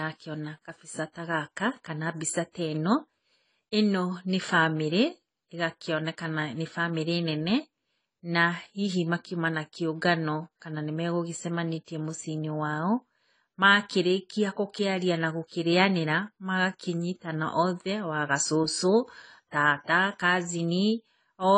ndakĩona kabica ta gaka kana mbica ta ĩno, ĩno nĩ bamĩrĩ, ĩgakĩonekana nĩ bamĩrĩ nene, na hihi makiuma na kĩũngano kana nĩ magũgĩcemanĩtie mũciĩ-inĩ wao, makĩrĩkia gũkĩaria na gũkĩrĩanĩra, magakĩnyitana othe, wagacũcũ, tata, cousin ,